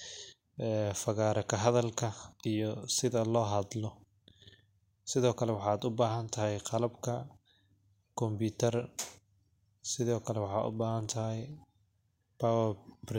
ee fagara kahadhalka ee hadii si lo hadlo sithokale waxaa u bahantahay qalabka computer ro sithokale waxaa u bahantahay in aagarani power